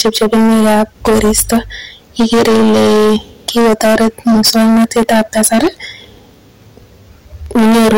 chepchepinwekab korista igere Ile kokotaret mukswanotetab kasari inyoru